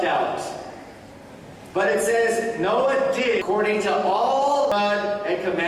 self-doubt. But it says, Noah did according to all God had